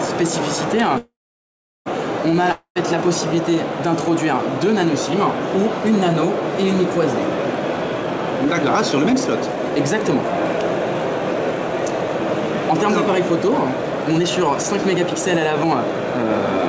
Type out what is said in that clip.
spécificité. On a fait la possibilité d'introduire deux nano SIM ou une nano et une micro SD. D'accord, sur le même slot. Exactement. En termes d'appareil photo, on est sur 5 mégapixels à l'avant. Euh,